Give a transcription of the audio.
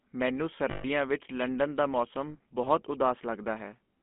ਮੈਨੂੰ ਸਰਦੀਆਂ ਵਿੱਚ ਲੰਡਨ ਦਾ ਮੌਸਮ ਬਹੁਤ ਉਦਾਸ ਲੱਗਦਾ ਹੈ।